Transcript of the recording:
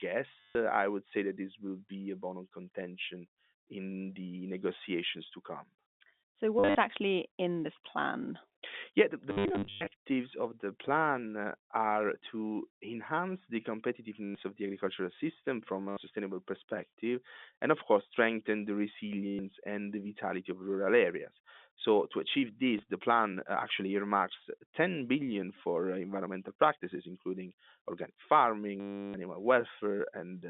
guess, uh, I would say that this will be a bone of contention in the negotiations to come. So, what is actually in this plan? Yeah, the, the, main objectives of the plan uh, are to enhance the competitiveness of the agricultural system from sustainable perspective, and of course, strengthen the resilience and the vitality of rural areas. So to achieve this, the plan uh, actually earmarks 10 billion for uh, environmental practices, including organic farming, animal welfare, and